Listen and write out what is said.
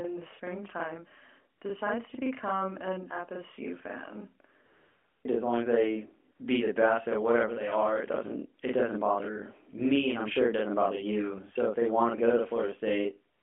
in the springtime, decides to become an FSU fan? As long as they be the best at whatever they are it doesn't it doesn't bother me and i'm sure it doesn't bother you so if they wanted to go to florida state